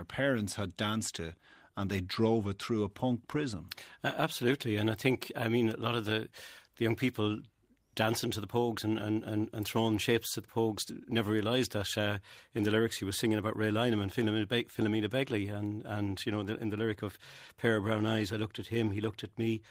parents had danced to and they drove it through a punk prism. Uh, absolutely, and I think I mean a lot of the the young people dancing to the Pogues and, and, and, and throwing shapes at the Pogues. Never realised that uh, in the lyrics he was singing about Ray Lynam and Philomena, Be- Philomena Begley. And, and you know, the, in the lyric of Pair of Brown Eyes, I looked at him, he looked at me.